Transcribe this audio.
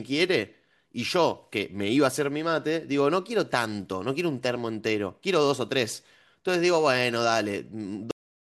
quiere? Y yo, que me iba a hacer mi mate, digo, no quiero tanto, no quiero un termo entero, quiero dos o tres. Entonces digo, bueno, dale, mm,